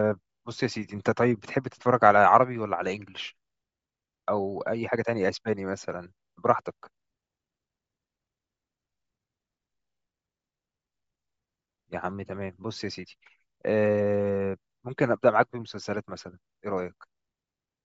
بص يا سيدي انت طيب بتحب تتفرج على عربي ولا على انجليش او اي حاجة تانية اسباني مثلا براحتك يا عم تمام بص يا سيدي أه ممكن ابدأ معاك بمسلسلات مثلا ايه رأيك